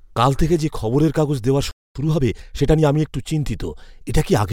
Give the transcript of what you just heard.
কাল থেকে যে খবরের কাগজ দেওয়া শুরু হবে সেটা নিয়ে আমি একটু চিন্তিত। এটা কি আগের